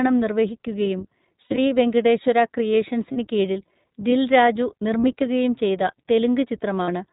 നിർവ്വഹിക്കുകയും ശ്രീ വെങ്കിടേശ്വര ക്രിയേഷൻസിന് കീഴിൽ ദിൽ രാജു നിർമ്മിക്കുകയും ചെയ്ത തെലുങ്ക് ചിത്രമാണ്